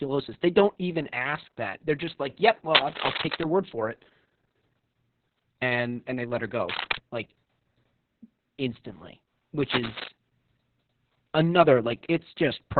tuberculosis? They don't even ask that. They're just like, "Yep, well, I'll, I'll take their word for it," and and they let her go. Like instantly, which is another like it's just